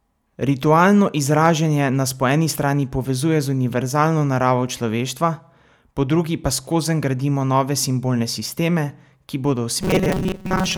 Ritualno izražanje nas po eni strani povezuje z univerzalno naravo človeštva, po drugi pa skozenj gradimo nove simbolne sisteme, ki bodo usmerjali naša